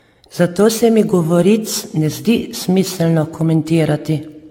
Zato se mi govoric ne zdi smiselno komentirati.